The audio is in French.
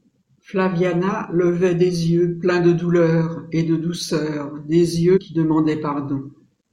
Flaviana levait des yeux pleins de douleur et de douceur, des yeux qui demandaient pardon.